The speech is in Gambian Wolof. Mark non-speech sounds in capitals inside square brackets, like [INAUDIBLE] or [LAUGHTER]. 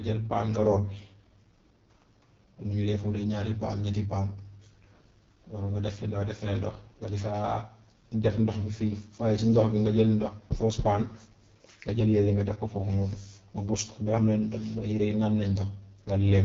jël paan nga root, am na ñu dee fóotee ñaari paan, ñetti paan loolu nga def fii ndox def fee ndox nga di ka def ndox bi fii, waaye si ndox bi nga jël ndox first paan, [NOISE] nga jël yére yi nga def ko foofu noonu [NOISE] nga bës ko ba xam ne ndo- mun na yére yi naan nañ ndox nga lem